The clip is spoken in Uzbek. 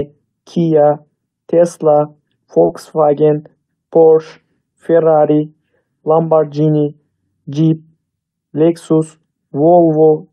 Kia, Tesla, Volkswagen, Porsche, Ferrari, Lamborghini, Jeep, Lexus, Volvo